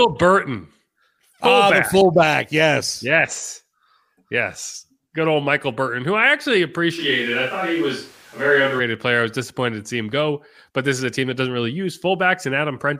Burton. Fullback. Ah, the fullback. Yes. Yes. Yes. Good old Michael Burton, who I actually appreciated. I thought he was a very underrated player. I was disappointed to see him go, but this is a team that doesn't really use fullbacks, and Adam Prentice